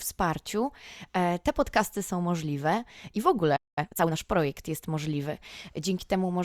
wsparciu e, te podcasty są możliwe i w ogóle cały nasz projekt jest możliwy. Dzięki temu